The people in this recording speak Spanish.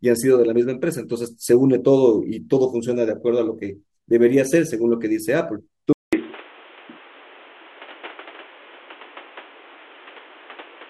y han sido de la misma empresa. Entonces, se une todo y todo funciona de acuerdo a lo que debería ser, según lo que dice Apple. ¿Tú qué dices?